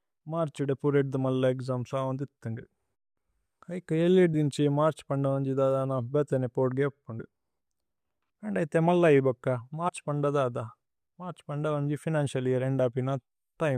മര്ഛിദേ। പുരേദ്ദു മല്ല ഏഗ്ജമ്സ ഹോന്ദ് ഇത്ഥന്ദു। ഏഇക്ക। ഏലിഐദ്ദിന്സി മര്ഛ് പന്ദ വന്ജി ദദ ന ബേഥേനേ। പോദ്ഗേപ്പുന്ദു ഓന്ദ ഇഥേ മല്ല ഇബോക്ക മര്ഛ് പന്ദ। ദദ മര്ഛ് പന്ദ വന്ജി ഫിനന്ചിഅല് യേഅര് ഏന്ദപിന। തിമേ